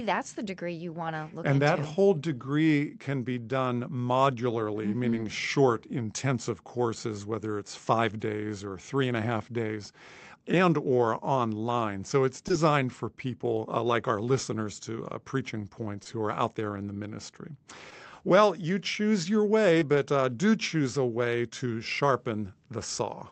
that's the degree you want to look at. And into. that whole degree can be done modularly, mm-hmm. meaning short, intensive courses, whether it's five days or three and a half days, and or online. So it's designed for people uh, like our listeners to uh, preaching points who are out there in the ministry. Well, you choose your way, but uh, do choose a way to sharpen the saw.